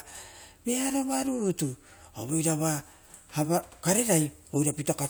vearova nitu oira oirava karerai ova